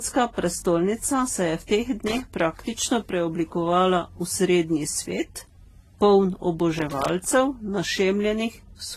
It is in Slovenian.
prestolnica se je v teh dneh praktično preoblikovala v Srednji svet, poln oboževalcev, našemljenih v